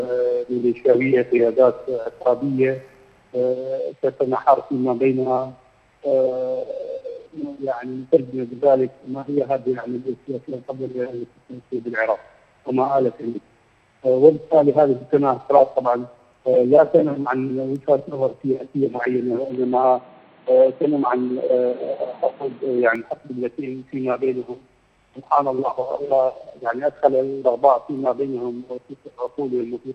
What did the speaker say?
آه، ميليشياويه قيادات عصابيه آه، تتنحر فيما بينها آه، يعني ترجم بذلك ما هي هذه يعني السياسه القبليه يعني التي بالعراق وما الت اليه وبالتالي هذه التناحرات طبعا لا تنم عن وجهات نظر سياسيه معينه وانما آه، تنم عن آه، حقد يعني حقد التي فيما بينهم سبحان الله الله يعني ادخل البغضاء فيما بينهم وفي عقولهم وفي